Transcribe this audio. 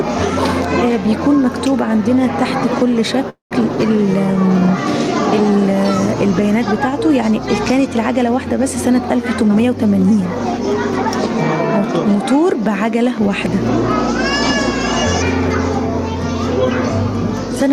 بيكون مكتوب عندنا تحت كل شكل البيانات بتاعته يعني كانت العجله واحده بس سنه 1880 موتور بعجلة واحدة سنة